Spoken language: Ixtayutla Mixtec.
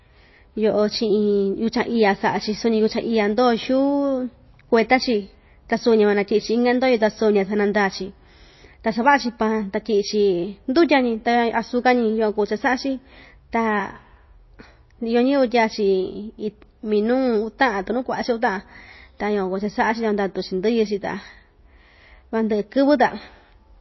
yoꞌo chiꞌin yuchan iya saꞌa‑chi suñi yuchan iya ndoo xuu kueta‑chi ta suñi yukuan natyiꞌi‑chi inka ndoyo ta suñi van sanandaa‑chi ta savaꞌa‑chi paan ta tyiꞌi‑chi ndutya‑ñi ta azuca‑ñi yukuan kuu cha saꞌa‑chi ta iyo ñiyɨvɨ tyaa‑chi minuu uu taꞌan tunu kuaꞌa‑chi uu taꞌan ta yukuan kuu cha saꞌa‑chi ta ndatu‑chi ndɨyɨ‑chi ta naa ndɨꞌɨ kɨvɨ ta